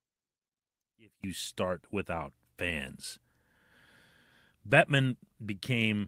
if you start without fans? Bettman became